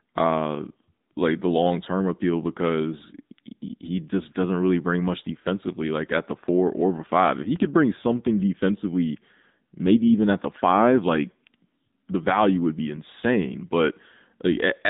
uh, like the long term appeal because he just doesn't really bring much defensively, like at the four or the five. If he could bring something defensively, maybe even at the five, like the value would be insane. But like,